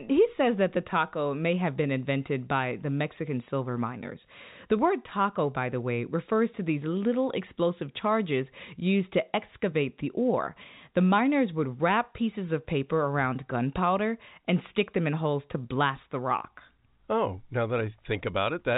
he says that the taco may have been invented by the Mexican silver miners. The word taco, by the way, refers to these little explosive charges used to excavate the ore. The miners would wrap pieces of paper around gunpowder and stick them in holes to blast the rock. Oh, now that I think about it, that